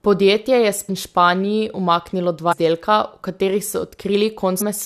Podjetje je s in Španiji umaknilo dva izdelka, v katerih so odkrili konjsko meso.